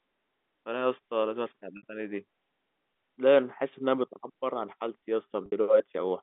فأنا يا اسطى لازم أسمع الأغاني دي لا انا حاسس انها بتعبر عن حالتي يا اسطى دلوقتي او